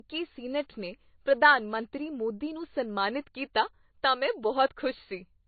Senate ਨੇ ਪ੍ਰਧਾਨ ਮੰਤਰੀ ਮੋਦੀ ਨੂੰ ਸਨਮਾਨਿਤ ਕੀਤਾ ਤਾਂ ਮੈਂ ਬਹੁਤ ਖੁਸ਼ ਸੀ।